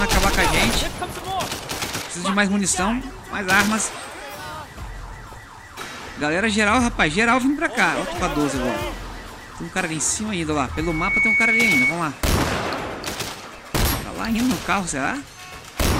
acabar com a gente. Preciso de mais munição, mais armas. Galera geral, rapaz, geral vindo pra cá. Olha pra 12 agora. Tem um cara ali em cima ainda, lá. Pelo mapa tem um cara ali ainda, vamos lá. Tá lá ainda no carro, será?